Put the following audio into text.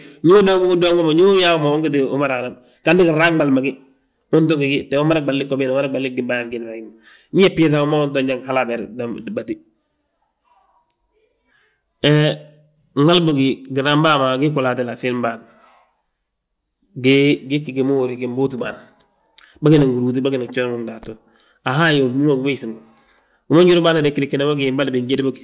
ndu udondoŋu mo ndu uyaa mo, ungiti wi ma raa nan. Ganti ginraa gmali ma gi, unto gegi, umada ɓali bgo biindi ma umada ɓali gdinbayaa bigiidi ma a wi ma, ñe bbiiŧa wi ma unto ñaŋi hala aber, batí. He gmali bógi, giraam bàa ma gii goliyaatale a ffilim bâan ma, gii gí gi ma húri yaa gin bóotin bâan, bâgina ngi rúuti, bâgina ngi joraŋ ma gdaatu, a haayi yo, wi ma bân yori regiregina we gí mboli binjedi bógi.